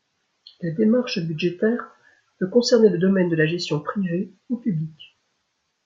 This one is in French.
La démarche budgétaire peut concerner le domaine de la gestion privée ou publique.